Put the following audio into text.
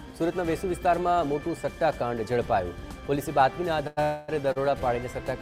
સુરતના વેસુ વિસ્તારમાં મોટું સટ્ટાકાંડ ઝડપાયું પોલીસે બાતમીના આધારે દરોડા પાડીને સટ્ટાકાંડનો